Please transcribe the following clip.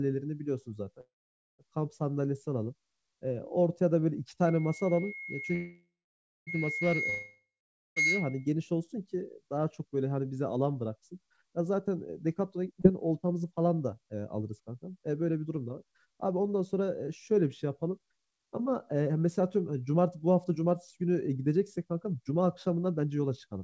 sandalyelerini biliyorsun zaten. Kamp sandalyesi alalım. E, ortaya da böyle iki tane masa alalım. Ya çünkü masalar oluyor. Hani geniş olsun ki daha çok böyle hani bize alan bıraksın. Ya zaten e, Decathlon'a gitmişken oltamızı falan da e, alırız kanka. E, böyle bir durum da var. Abi ondan sonra e, şöyle bir şey yapalım. Ama e, mesela atıyorum hani bu hafta cumartesi günü e, gideceksek kankam cuma akşamından bence yola çıkalım.